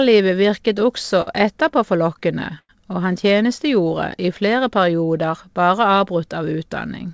virket også etterpå forlokkende, og han tjenestegjorde i flere perioder, bare avbrutt av utdanning.